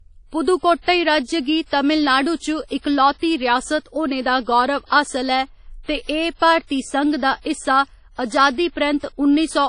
पुदुकोट्टई राज्य गी तमिलनाडु च इकलौती रियासत होने दा गौरव हासल ऐ, ते एह्‌‌ भारती संघ दा हिस्सा अजादी परैंत्त उन्नी सौ